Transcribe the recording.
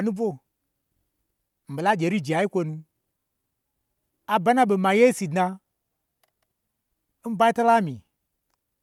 nubwo, mii ɓo la gye rijiya yin kwonu, aba n na ɓo ma yeisu dna n batailamyi,